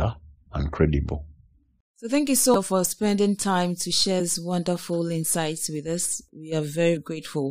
and credible. So thank you so for spending time to share these wonderful insights with us. We are very, grateful.